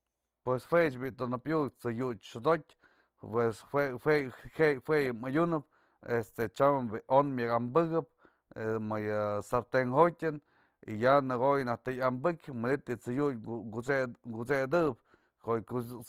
Pues juech bi'i tën jo'opyë tsëdiuty xëdotyë, pues jue jue je jue yë madyunëp, este tyam bi'i o'on myak anpëkep më yë sarten jo'otyën y ya në ko'o naj të yanpëkep, manit yë tsëdiuty ku kuset kut'sedëb, ko'o ko'oy